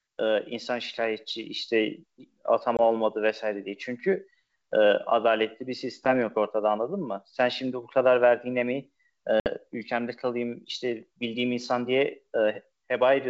e, insan şikayetçi, işte atama olmadı vesaire diye. Çünkü e, adaletli bir sistem yok ortada anladın mı? Sen şimdi bu kadar verdiğin emeği e, ülkemde kalayım, işte bildiğim insan diye e, heba